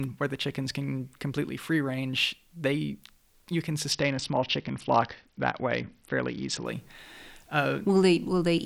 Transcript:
where the chickens can completely free range, they you can sustain a small chicken flock that way fairly easily. Uh, will they will they